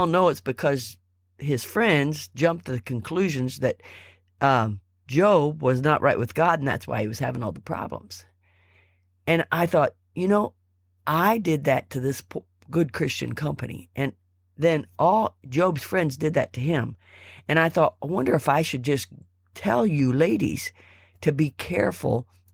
know it's because his friends jumped to the conclusions that um, Job was not right with God, and that's why he was having all the problems. And I thought, you know, I did that to this good Christian company. And then all Job's friends did that to him. And I thought, I wonder if I should just tell you ladies to be careful